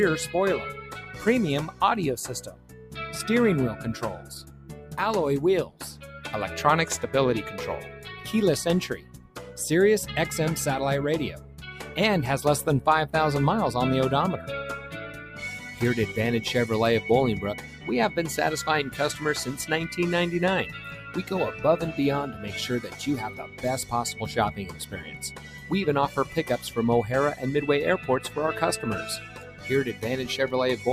rear spoiler, premium audio system, steering wheel controls, alloy wheels, electronic stability control, keyless entry, Sirius XM satellite radio, and has less than 5,000 miles on the odometer. Here at Advantage Chevrolet of Bolingbrook, we have been satisfying customers since 1999. We go above and beyond to make sure that you have the best possible shopping experience. We even offer pickups from O'Hare and Midway airports for our customers. Here at Advantage Chevrolet of